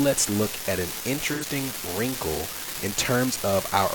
let's look at an interesting wrinkle in terms of our